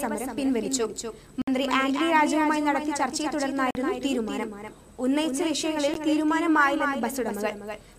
bus സമരം പിൻവലിച്ചു മന്ത്രി ആന്റണി രാജുവുമായി നടത്തിയ ചർച്ചയെ തുടർന്നായിരുന്നു തീരുമാനം ഉന്നയിച്ച വിഷയങ്ങളിൽ തീരുമാനമായില്ലെന്ന് ബസ് ഉടമകൾ